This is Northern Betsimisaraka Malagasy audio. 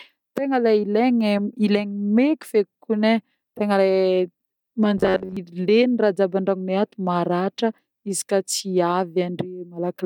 tegna le ileneh ileny meka feky kony e, tegna le manjary lena raha jiaby andragnoneh ato, maratra izy koà tsy avy andre malakilaky